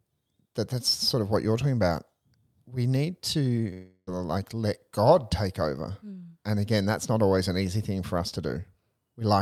that that's sort of what you're talking about we need to, Angella, like let God take over. Mm. And again, that's not always an easy thing for us to do. We like